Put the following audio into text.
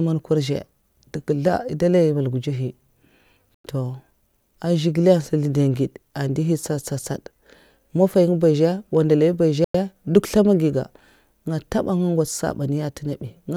dalai malgwujahi a zhigilè zlin dèn gèd a nduhi nstad ntsad mafahi ba zhè wandalahi ba zhè nduk zlang a gi ga nag gau sabani a ntè nga bi nga